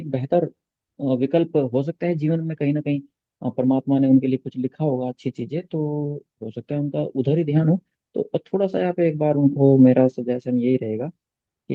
एक बेहतर अ, विकल्प हो सकता है जीवन में कहीं ना कहीं अ, परमात्मा ने उनके लिए कुछ लिखा होगा अच्छी चीजें तो हो सकता है उनका उधर ही ध्यान हो तो थोड़ा सा यहाँ पे एक बार उनको मेरा सजेशन यही रहेगा